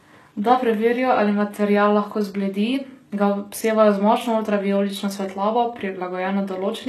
Da preverijo, ali material lahko zbledi, ga obsevajo z močno ultravijolično svetlobo, prilagojeno določenim